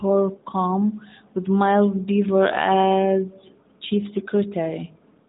Hurcomb, with Miles Beevor as Chief Secretary.